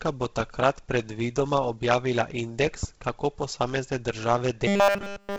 bo takrat predvidoma objavila indeks, kako posamezne države delajo na tem.